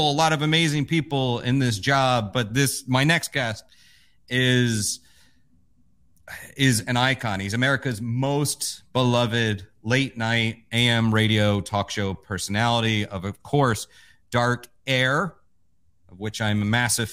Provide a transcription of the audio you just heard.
a lot of amazing people in this job, but this my next guest is is an icon. He's America's most beloved late night AM radio talk show personality of, of course, Dark Air, of which I'm a massive